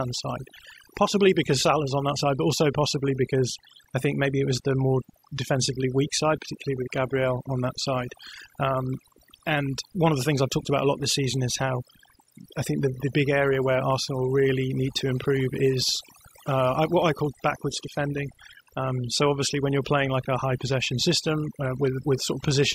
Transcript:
hand side, possibly because Salah's on that side, but also possibly because I think maybe it was the more defensively weak side, particularly with Gabriel on that side. Um, and one of the things I've talked about a lot this season is how I think the, the big area where Arsenal really need to improve is uh, what I call backwards defending. Um, so obviously, when you're playing like a high possession system uh, with with sort of positional